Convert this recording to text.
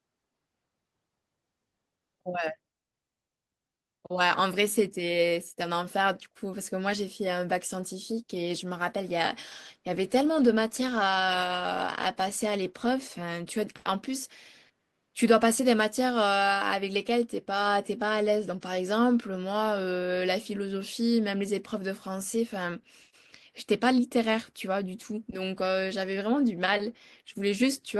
Ouais, ouais, en vrai, c'était c'était un enfer du coup, parce que moi j'ai fait un bac scientifique et je me rappelle, il y a, il y avait tellement de matières à, à passer à l'épreuve. Enfin, tu vois, en plus, Tu dois passer des matières euh, avec lesquelles t'es pas t'es pas à l'aise. Donc par exemple, moi, euh, la philosophie, même les épreuves de français, enfin, j'étais pas littéraire, tu vois, du tout. Donc euh, j'avais vraiment du mal. Je voulais juste, tu